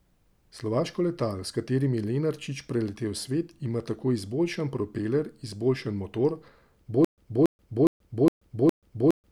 Slovaško letalo, s katerim je Lenarčič preletel svet, ima tako izboljšan propeler, izboljšan motor, bolj